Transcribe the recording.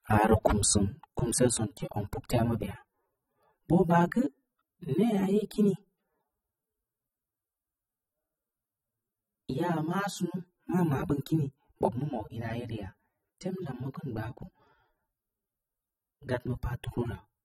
aari kumsiin kumsel sonke zong puktemu beya, boo baah geu, neyha ye kini, yaa maah sunu, maah ma beun kini. bob mu mau ina ye rii yaa, tem lammu keun gbaku, gad mu paah teu turu wora,